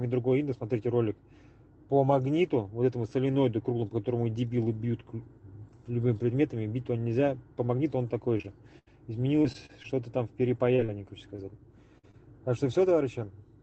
и другой индекс, смотрите ролик. По магниту, вот этому соленоиду круглому, по которому дебилы бьют любыми предметами, бить его нельзя, по магниту он такой же изменилось что-то там, в перепаяли они, короче сказать. Так что все, товарищи,